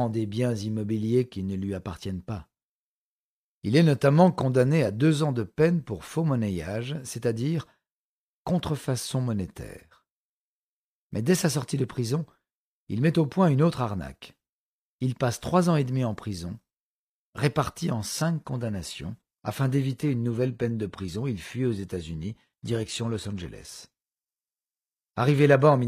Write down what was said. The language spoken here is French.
des biens immobiliers qui ne lui appartiennent pas. Il est notamment condamné à deux ans de peine pour faux monnayage, c'est-à-dire contrefaçon monétaire. Mais dès sa sortie de prison, il met au point une autre arnaque. Il passe trois ans et demi en prison, réparti en cinq condamnations. Afin d'éviter une nouvelle peine de prison, il fuit aux États-Unis, direction Los Angeles. Arrivé là-bas en